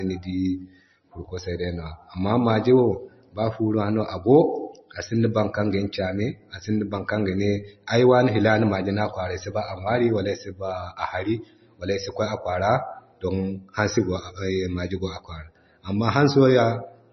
ni dii ina kwasay day nwa. Amma mage wo baday fu ra no ago asinda boro kan gin kyame asinda boro kan gine ay wane filana mage no a kwara ay si ba a ŋwari, ay si ba a hari wala asi kway a kwara don mage go a Kwara. Amma hansi ya